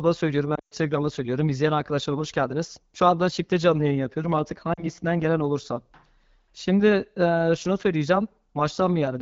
söylüyorum ben Instagram'a söylüyorum. İzleyen arkadaşlar hoş geldiniz. Şu anda çifte canlı yayın yapıyorum artık hangisinden gelen olursa. Şimdi e, şunu söyleyeceğim. Maçtan mı yardınız?